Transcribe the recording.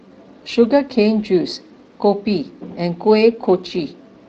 Sugar Cane Juice Kopi and Kuih Kochi